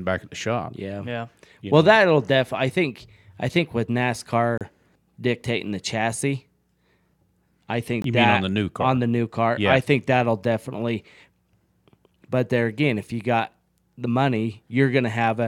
back at the shop." Yeah, yeah. You well, know? that'll def. I think. I think with NASCAR dictating the chassis, I think you that, mean on the new car. On the new car, yeah. I think that'll definitely. But there again, if you got the money, you're going to have a